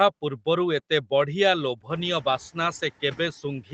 ପୂର୍ବରୁ ଏତେ ବଢ଼ିଆ ଲୋଭନୀୟ ବାସ୍ନା ସେ କେବେ ଶୁଙ୍ଘି